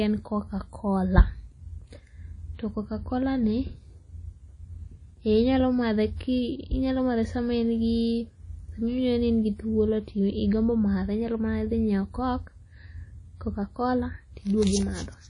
en Cocacola to Cocacola ni eeh inyalo madhe ki inyalo madhe sama in gi iwinjo ni in gi thuolo tigombo madhe nyalo mana dhi nyiew Coke, Cocacola tiduogo imadho